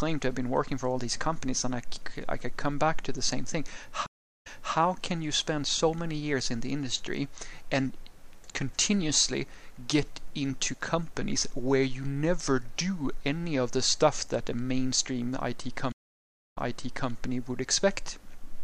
claim to have been working for all these companies and i, I could come back to the same thing how can you spend so many years in the industry and continuously get into companies where you never do any of the stuff that a mainstream IT company would expect